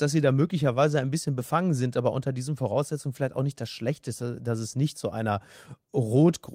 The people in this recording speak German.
dass Sie da möglicherweise ein bisschen befangen sind, aber unter diesen Voraussetzungen vielleicht auch nicht das Schlechteste, dass es nicht zu einer